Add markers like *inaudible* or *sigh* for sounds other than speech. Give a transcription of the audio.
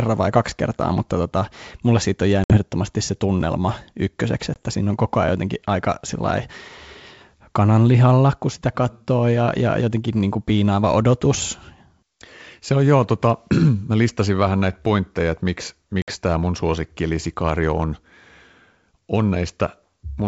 kerran vai kaksi kertaa, mutta tota, mulle siitä on jäänyt ehdottomasti se tunnelma ykköseksi, että siinä on koko ajan jotenkin aika sillai kananlihalla, kun sitä katsoo, ja, ja jotenkin niin kuin piinaava odotus, se on joo, tota, *clears throat* mä listasin vähän näitä pointteja, että miksi, miksi tämä mun suosikki eli Sikario on, on näistä mun